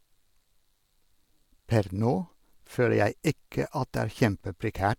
Per nå føler jeg ikke at det er kjempeprekært,